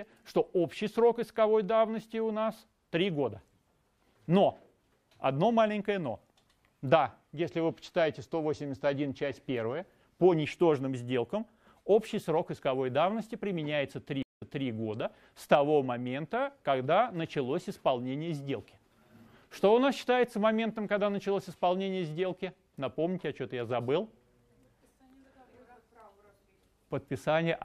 что общий срок исковой давности у нас 3 года. Но, одно маленькое но. Да, если вы почитаете 181 часть 1 по ничтожным сделкам, общий срок исковой давности применяется 3 года с того момента, когда началось исполнение сделки. Что у нас считается моментом, когда началось исполнение сделки? Напомните, а что-то я забыл. Подписание